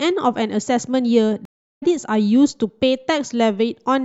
end of an assessment year the credits are used to pay tax levy on